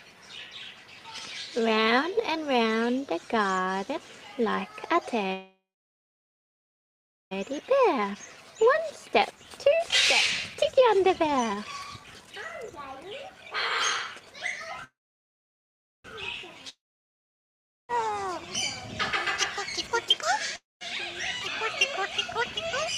garden like a teddy bear. One step, two step, ticky under there. Hello.